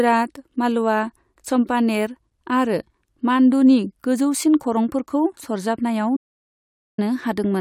गुजरात, मालवा, चम्पानेर आरो मान्डूनि गोजौसिन खरंफोरखौ सरजाबनायाव जानो हादोंमोन।